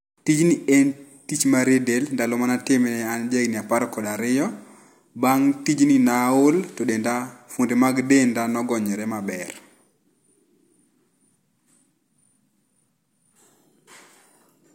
Tijni en tich mar rie del, ndalo mane atime an jahigni apar kod ariyo. Bang tijni ne aol to denda, fuonde mag denda nogonyore maber